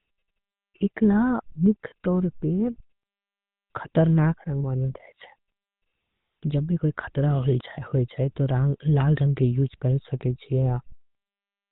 एकरा खतरनाक रंग माने जाए। छीये खतरा होय छे त लाल रंग के यूज करे। छीये